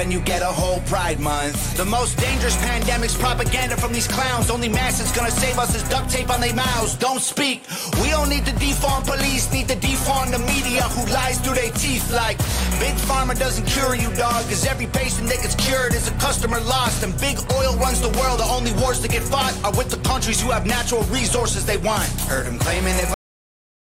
and you get a whole Pride Month. The most dangerous pandemic's propaganda from these clowns. Only mask that's gonna save us is duct tape on their mouths. Don't speak. We don't need to defund police, need to defund the media who lies through their teeth like Big Pharma doesn't cure you, dog, cause every patient that gets cured is a customer lost. And big oil runs the world, the only wars that get fought are with the countries who have natural resources they want. Heard him claiming if